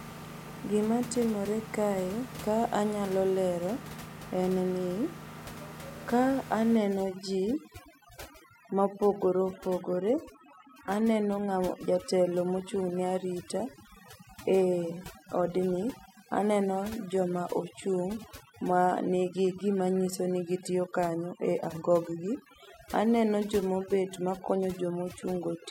Gimatimore kae ka anyalolero en ni ka aneno jii mopogore opogore. Aneno jatelo mochung'ne arita e odni. Aneno joma ochung' manigi gimanyisoni gitio kanyo be agoggi. Aneno jomobet makonyo jomochung'go e